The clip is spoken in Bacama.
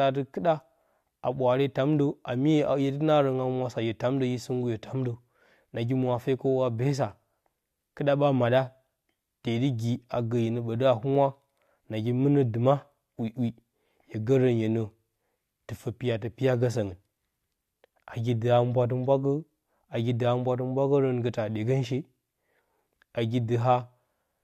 adɨ kɨɗa, a ɓwaare yo tamdə, a mye hye dɨ naarən yo tamdə yo sɨnggyyo tamdə nagi mwafe kəw a beesa, kɨɗa ɓag maɗa, tee dɨ gi a gə hyenə ɓədɨ a humwa, nagi mɨnə dɨma ‘wi ‘wi, hye gərən hyenə tɨfə piya tə piyagə səngɨn mgi dɨ a mbwatə, nagi dɨ a mbwatə mbwagərən gə ta ɗyegonshe magi di he